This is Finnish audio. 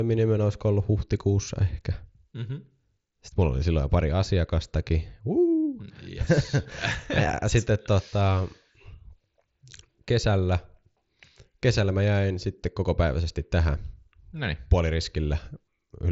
olisiko ollut huhtikuussa ehkä. Mm-hmm. Sitten mulla oli silloin jo pari asiakastakin. Yes. ja sitten tota, kesällä, kesällä mä jäin sitten koko päiväisesti tähän Näin. puoliriskillä.